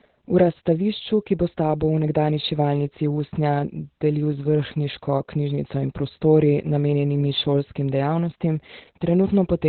V razstavišču, ki bo stavbo v nekdanji šivalnici usnja delil z vrhniško knjižnico in prostori, namenjenimi šolskim dejavnostim, trenutno